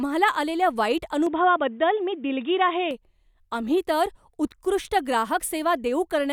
तुम्हाला आलेल्या वाईट अनुभवाबद्दल मी दिलगीर आहे. आम्ही तर उत्कृष्ट ग्राहक सेवा देऊ